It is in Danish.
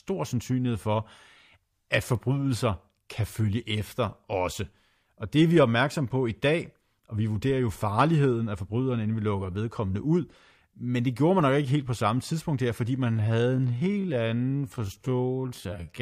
stor sandsynlighed for, at forbrydelser kan følge efter også. Og det vi er opmærksom på i dag, og vi vurderer jo farligheden af forbryderen, inden vi lukker vedkommende ud. Men det gjorde man nok ikke helt på samme tidspunkt her, fordi man havde en helt anden forståelse af